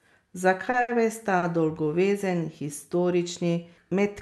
Zakaj ves ta dolgovezen historični